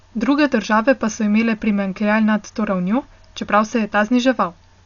Druge države pa so imele primanjkljaj nad to ravnjo, čeprav se je ta zniževal.